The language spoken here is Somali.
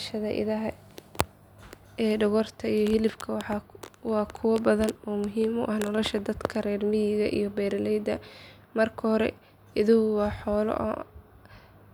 dhaqashada idaha ee dhogorta iyo hilibka waa kuwo badan oo muhiim u ah nolosha dadka reer miyiga iyo beeraleyda. Marka hore, iduhu waa